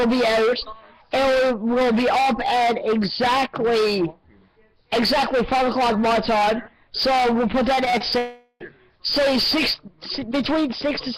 be out. It will be up at exactly exactly five o'clock my time. So we'll put that at say six between six to